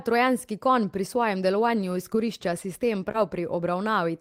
trojanski konj pri svojem delovanju izkorišča sistem prav pri obravnavi